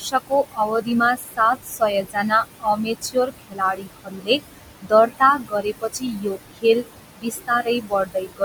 वर्षको अवधिमा सात सयजना अमेच्योर खेलाडीहरूले दर्ता गरेपछि यो खेल बिस्तारै बढ्दै